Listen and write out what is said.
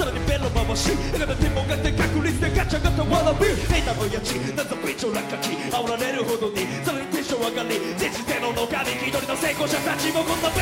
らにベロ回しやがて手もがて確率でガチャガチャわらびヘイタのやちなぞピンチョ落書き煽られるほどにさらにテンション上がり全自手の中に一人の成功者たちもこんな